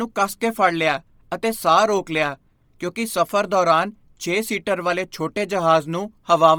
ਨੂੰ ਕੱਸ ਕੇ ਫੜ ਲਿਆ ਅਤੇ ਸਾਹ ਰੋਕ ਲਿਆ ਕਿਉਂਕਿ ਸਫ਼ਰ ਦੌਰਾਨ ਛੇ ਸੀਟਰ ਵਾਲੇ ਛੋਟੇ ਜਹਾਜ਼ ਨੂੰ ਹਵਾਵਾਂ